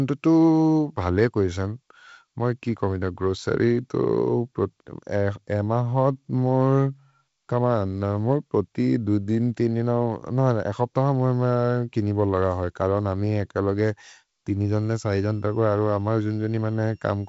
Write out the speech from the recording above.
तो तो भले कुएस्तिओन् मै कि कोमिद ग्रोचेर्य् तो एम होत् मोर् चोमे ओन् मोर् प्रोति दु दिन्। तिन् दिन् न एक् हप्त ह मोर् किनि बोल् लग होइ करन् अमि एके लोगे तिनि जन्दे, सहि जन्ते हको। अरु अमर् जुन् जोनि मन्ने कम्